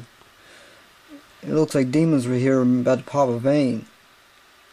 It looks like demons were here um, about to pop a vein.